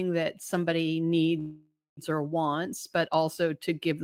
that somebody needs or wants, but also to give